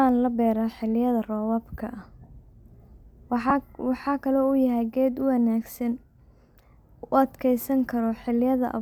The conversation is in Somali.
la beera xiliyada robobka, waxa kale uu yahay ged uwanaagsan u adkeysan kaaro xilida